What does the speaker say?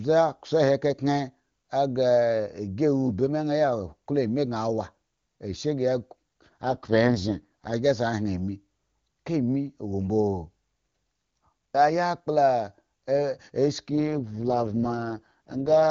abe ksu ahe kaken ghre igi ube me la nga klo ami gan wa ashe kaya kpu eshe an ayga sa hwen ami ka ami a wo mbo ayapla ashki vlavma anga